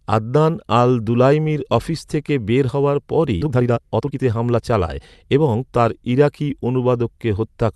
Adnan al দুলাইমির office থেকে বের হওয়ার পরই বন্দুকধারীরা অতর্কিত হামলা চালায় এবং তাঁর ইরাকি অনুবাদককে হত্যা